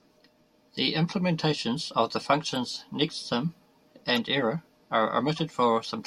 The implementations of the functions "nextsym" and "error" are omitted for